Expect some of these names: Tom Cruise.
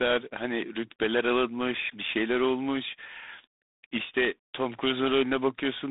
Hani rütbeler alınmış, bir şeyler olmuş. İşte Tom Cruise'un rolüne bakıyorsun.